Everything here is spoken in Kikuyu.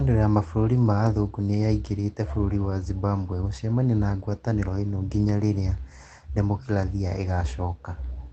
ya mabũrũri ma athũngũ nĩ yagirĩtie bũrũri wa Zimbabwe gũcemania na ngwatanĩro ĩyo kinya rĩrĩa demokIrathia ĩgaacoka.